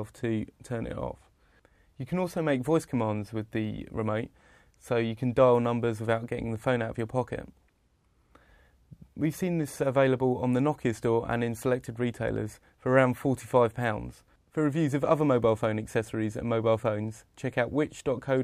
to turn it off. You can also make voice commands with the remote, so you can dial numbers without getting the phone out of your pocket. We've seen this available on the Nokia store and in selected retailers for around £45. For reviews of other mobile phone accessories and mobile phones, check out which.co.uk